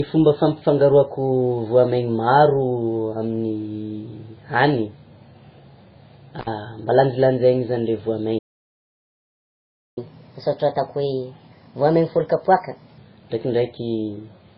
fomba fampifangaroako voamaina maro amin'ny hanina, lanjalanjaina zany le voamaina, asa ohatra ataoko hoe voamaina folo kapoaka ndrekindreky